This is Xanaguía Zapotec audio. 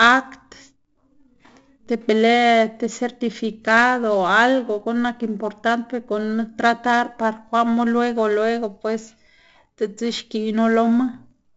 akt, tib be lë ti certificado o algo guꞌn nak importante guꞌnnma tratar par kwamu luego, luego pues, diꞌtse xkiꞌnu loma.